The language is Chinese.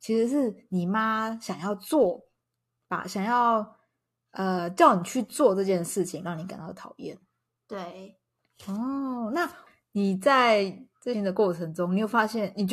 其实是你妈想要做，把想要呃叫你去做这件事情让你感到讨厌，对，哦，那你在这亲的过程中，你有发现你觉